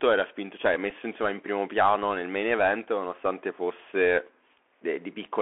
era spinto, cioè messo insomma in primo piano nel main event nonostante fosse de- di piccola